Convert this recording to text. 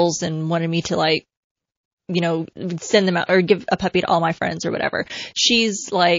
bulls and wanted me to like, you know, send them out or give a puppy to all my friends or whatever. She's like